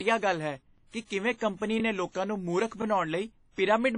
ਘਟੀਆ ਗੱਲ ਹੈ ਕਿ ਕਿਵੇਂ ਕੰਪਨੀ ਨੇ ਲੋਕਾਂ ਨੂੰ ਮੂਰਖ ਬਣਾਉਣ ਲਈ ਪਿਰਾਮਿਡ